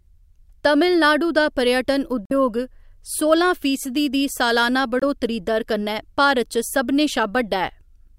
तमिलनाडु दा पर्यटन उद्योग सोलां फीसदी दी सलाना बढ़ौतरी दर कन्नै भारत च सभनें शा बड्डा ऐ।